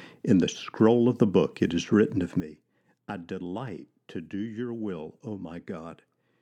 In the scroll of the book it is written of me, I delight to do your will, O my God.